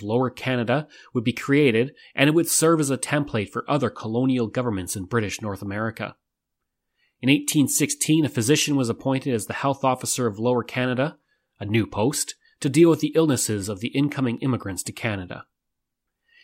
Lower Canada would be created, and it would serve as a template for other colonial governments in British North America. In 1816, a physician was appointed as the health officer of Lower Canada, a new post, to deal with the illnesses of the incoming immigrants to Canada.